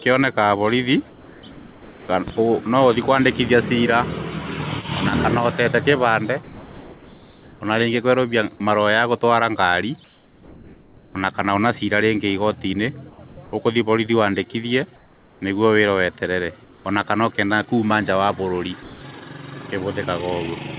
kĩonekaga borithi.Noũthiĩ kwandĩkithia ciira. Kana ũteete kĩbandĩ, marũa ma gũtwara ngari, kana ona cira rĩngĩ igoti-inĩ, ũgũthiĩ borithi wandĩkithie, nĩguo wĩrwo weterere. Ona kana kuuma nja ya bũrũri.